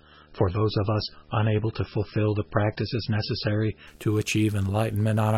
for those of us unable to fulfill the practices necessary to achieve enlightenment on